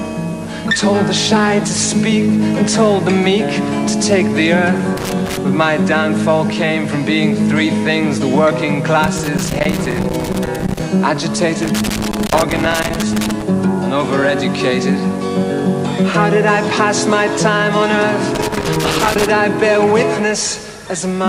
told the shy to speak and told the meek to take the earth. But my downfall came from being three things the working classes hated. Agitated, organized, and overeducated. How did I pass my time on earth? How did I bear witness as a